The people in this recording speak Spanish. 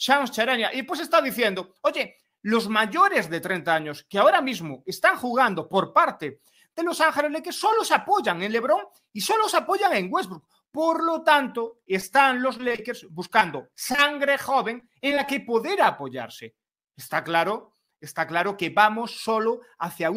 Shams Charania. Y pues está diciendo, oye, los mayores de 30 años que ahora mismo están jugando por parte de Los Ángeles Lakers solo se apoyan en LeBron y solo se apoyan en Westbrook. Por lo tanto, están los Lakers buscando sangre joven en la que poder apoyarse. ¿Está claro? Está claro que vamos solo hacia